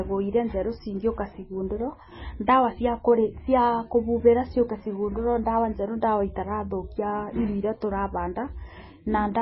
mbegũ iria njerũ cingĩũka cigundũrwo, ndawa ciakũbubĩra ciũke cigundũrwo ndawa njerũ ndawa itarathũkia irio iria tũrabanda.